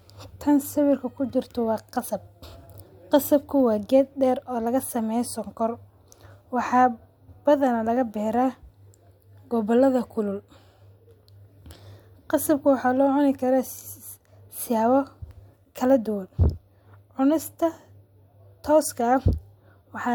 Taan sawirka kujirto waa qasab. Qasaabka waa geed deer lagasameyo sonkorta waxa badhana laga beera gobolooda kulul. Qasaab waxa loo cuni karaa siyaabo kaladuwan; cunasta tooska aah waxa